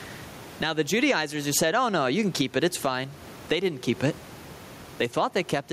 Now, the Judaizers who said, oh no, you can keep it, it's fine, they didn't keep it. They thought they kept